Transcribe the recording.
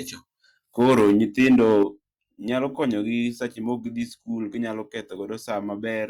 Koro nyithindo, nyalo konyo gi seche mok gidhi sikul ginyalo ketho godo sa maber